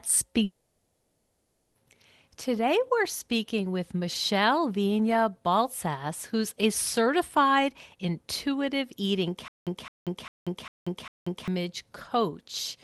begin. Today we're speaking with Michelle Vina Baltsas, who's a certified intuitive eating image coach